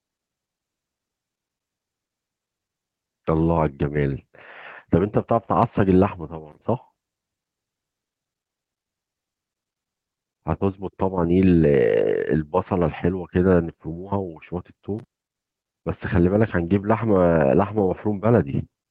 الله على الجمال طب انت بتعرف تعصج اللحمه طبعا صح هتظبط طبعا ايه ال- البصله الحلوه كده نفرموها وشويه الثوم بس خلي بالك هنجيب لحمه لحمه مفروم بلدي